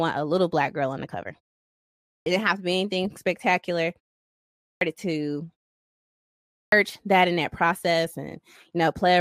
want a little black girl on the cover. It didn't have to be anything spectacular. started to research that in that process and you know play